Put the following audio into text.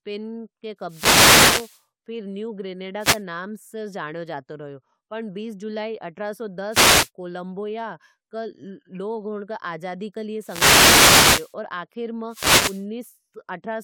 स्पेन के कभजा में रहो, फिर न्यू ग्रेनेडा का नाम से जानो जातो रहयो। पर बीस जुलाई अट्ठारह सौ दस में, कोलम्बिया का लोगों का आजादी के लिए संघर्ष करना पड़्यो। और आखिर में उन्नीस अट्ठारह